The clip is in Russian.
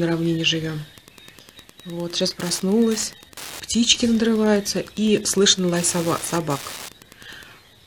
на равнине живем. Вот, сейчас проснулась. Птички надрываются и слышно лай собак.